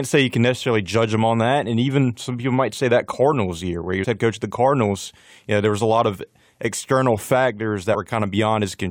say you can necessarily judge him on that. And even some people might say that Cardinals year, where he head coach of the Cardinals, you know, there was a lot of external factors that were kind of beyond his